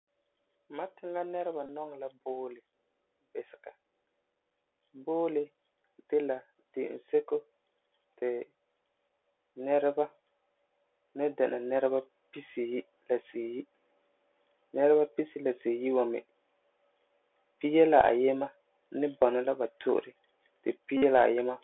Mam tiŋa nɛreba nɔŋɛ la boole bisega. Boole de la de'eŋo seko ti nɛreba ni dɛna nɛreba pisiyi la si yi. Nɛreba pisiyi la si yi wa me, pia la ayima ni bɔna la ba to'ore, ti pia la ayima